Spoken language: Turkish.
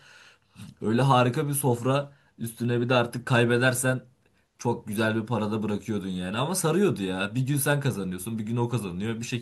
Böyle harika bir sofra üstüne bir de artık kaybedersen çok güzel bir parada bırakıyordun yani. Ama sarıyordu ya. Bir gün sen kazanıyorsun, bir gün o kazanıyor. Bir